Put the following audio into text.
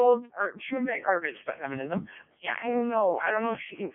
gold, or she would be my garbage, but feminism. Yeah. I don't know. I don't know if she can